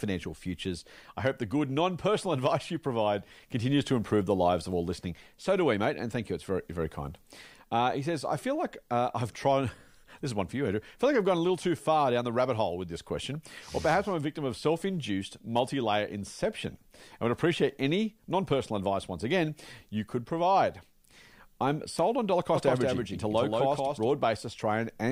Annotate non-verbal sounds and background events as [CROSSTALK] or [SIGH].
financial futures. I hope the good non personal [LAUGHS] advice you provide continues to improve the lives of all listening. So do we, mate. And thank you. It's very, very kind. Uh, he says, I feel like uh, I've tried. This is one for you, Andrew. I feel like I've gone a little too far down the rabbit hole with this question, or perhaps I'm a victim of self induced multi layer inception. I would appreciate any non personal advice, once again, you could provide. I'm sold on dollar cost averaging into low cost, broad based Australian